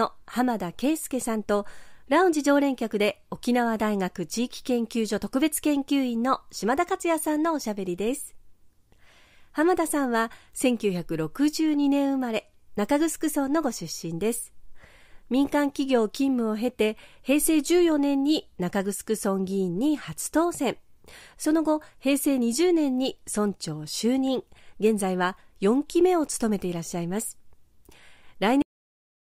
の浜田圭介さんとラウンジ常連客で沖縄大学地域研究所特別研究員の島田克也さんのおしゃべりです浜田さんは1962年生まれ中城村のご出身です民間企業勤務を経て平成14年に中城村議員に初当選その後平成20年に村長就任現在は4期目を務めていらっしゃいます来年